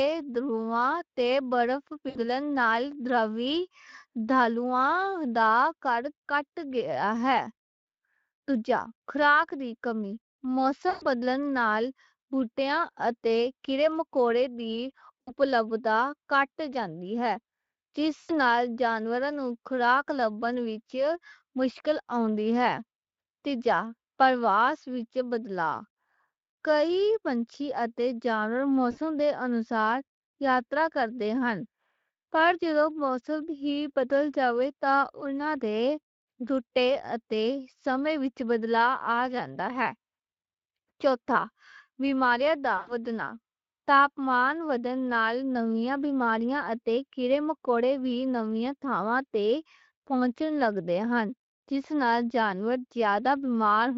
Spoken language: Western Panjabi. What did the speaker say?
درجہ حرارت تے برف پگھلن نال دریائی دھاریاں دا کڈ کٹ گیا ہے۔ خوراک دی کمی، موسم بدل نال بوٹیاں اتے کیڑے مکوڑے وی اوہو ہی ہن۔ جس نال جانوراں نوں خوراک لبھن وچ مشکل آؤندی ہے۔ پروان وچ بدلاو، کئی پنچھی اتے جانور موسم دے انسار یاترا کردے ہن۔ پر جدوں موسم وی بدل جاوے تاں اوہناں دے رُٹے اتے سمے وچ بدلا آ جاندا ہے۔ چوتھا، بیماریاں دا ودھنا، تاپمان بدل نال نویاں بیماریاں اتے کیڑے مکوڑے وی نویاں تھاواں تے پہنچن لگ دے ہن۔ جس نال جانور زیادہ بیمار